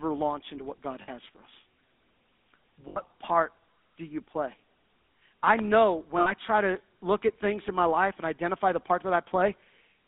launch into what God has for us? What part do you play? I know when try to look at things in my life and identify the part that I play,